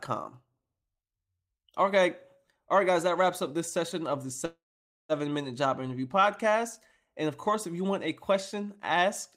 Okay. All right, guys, that wraps up this session of the seven minute job interview podcast. And of course, if you want a question asked